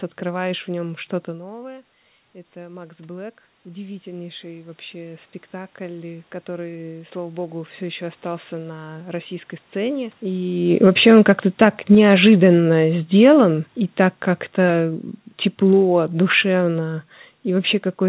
открываешь в нем что-то новое. Это Макс Блэк, удивительнейший вообще спектакль, который, слава богу, все еще остался на российской сцене. И вообще он как-то так неожиданно сделан и так как-то тепло, душевно и вообще какое-то